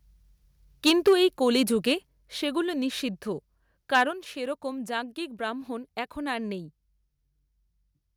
কিন্তু এই কলিযুগে সেগুলো নিষিদ্ধ কারণ সেরকম যাজ্ঞিক ব্রাহ্মণ এখন আর নেই।